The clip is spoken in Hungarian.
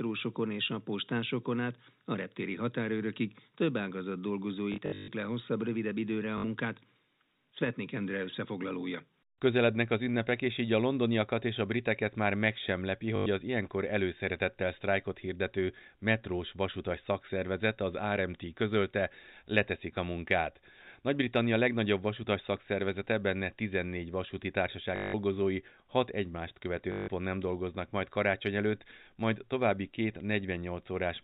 metrósokon és a postásokon át a reptéri határőrökig több ágazat dolgozói teszik le hosszabb, rövidebb időre a munkát, Svetnik Endre összefoglalója. Közelednek az ünnepek, és így a londoniakat és a briteket már meg sem lepi, hogy az ilyenkor előszeretettel sztrájkot hirdető metrós vasutas szakszervezet, az RMT közölte, leteszik a munkát. Nagy-Britannia legnagyobb vasutas szakszervezete, benne 14 vasúti társaság dolgozói, 6 egymást követő napon nem dolgoznak majd karácsony előtt, majd további két 48 órás